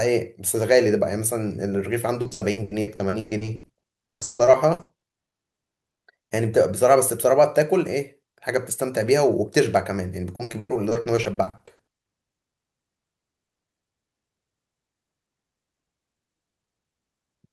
ايه بس غالي ده بقى يعني مثلا الرغيف عنده ب 70 جنيه ب 80 جنيه بس بصراحه يعني بتبقى بصراحه بس بصراحه بقى بتاكل ايه حاجه بتستمتع بيها وبتشبع كمان يعني بيكون كبير ولدرجه ان هو يشبعك